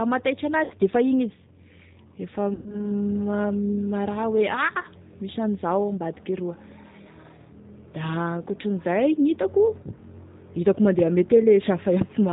raha mahataitry an'azy defa igny izy defa m ma ra hoe ah misy an'izao ambadiky eroa, da ankoatran'izay gn'itako, hitako mandeha ame télé sa fa iaho sy